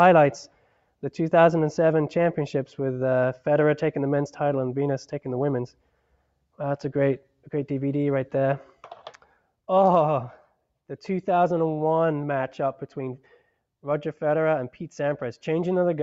highlights. The 2007 championships with uh, Federer taking the men's title and Venus taking the women's. Wow, that's a great, great DVD right there. Oh, the 2001 matchup between Roger Federer and Pete Sampras. Changing of the